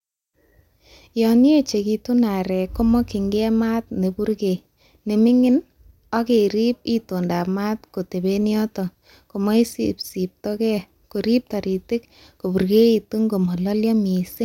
Yon yechekitun aarek, komokyingei maat neiipurgee nemingin, ak keriib itoondab maat koteben choton komoisibsibtoge koriibe toritik kopurgeitun komololyo missing